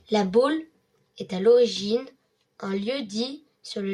La Bôle est à l'origine un lieu-dit sur le